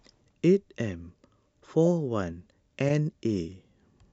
eight M four one N A